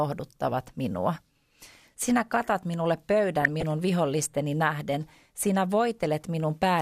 lohduttavat minua. Sinä katat minulle pöydän minun vihollisteni nähden. Sinä voitelet minun pääni